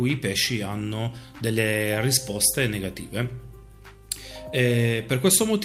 cui i pesci hanno delle risposte negative. E eh, per questo